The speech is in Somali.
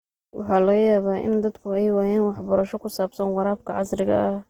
Waxaa laga yaabaa in dadku ay waayaan waxbarasho ku saabsan waraabka casriga ah.